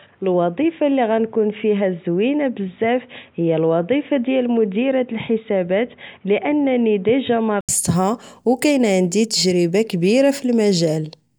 الوظيفة لي غانكون فيها زوينة بزاف هي وظيفة ديال مديرة الحسابات لأنني ديجا مارستها أو كاينة عندي تجربة كبيرة فالمجال